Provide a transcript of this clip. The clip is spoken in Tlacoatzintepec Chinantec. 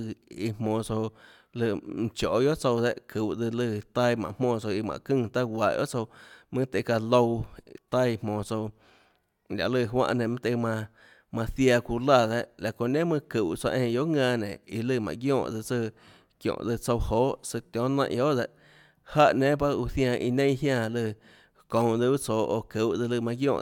iã jmonå tsouã lùã mønã choê guiohà tsouã dehâ çuhå tsøã lùã taâ iã mánhå jmónã tsouã iã mánhå çùnã taâ guahå guiohà tsouã tøhê çaã louã taâ iã jmonå tsouã lahê lùã juánhã nenã mønâ tøhê manã manã ziaã çuuã láã dehâ çounã nenhà mønâ çúhå tsouã einã guiohà ðanã nénã iã lùã mánhå guionè tsùã ðanã çiónhå tsouã johâå søã tionhâ jnaínhã guiohà dehâ jáhã nénâ bahâ uã zianã iã nein jiánã lùã çounå tsøã uâ tsoå oå çuhå tsøã lùã manã guionè